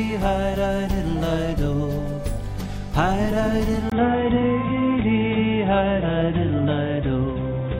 hi da diddle da